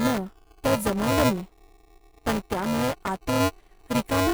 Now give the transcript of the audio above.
खेळणं तर जमवलं मी, पण त्यामुळे आतून रिकामंच